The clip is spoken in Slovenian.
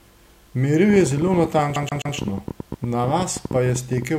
Meril je zelo natančno, Navas pa je stekel v